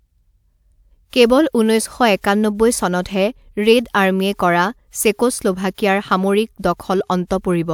কেৱল ঊনৈছ শ একান্নব্বৈ চনতহে ৰেড আৰ্মীয়ে কৰা চেকোস্লোভাকিয়াৰ সামৰিক দখল অন্ত পৰিব।